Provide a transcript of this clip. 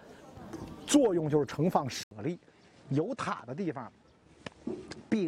作用就是盛放舍利，有塔的地方必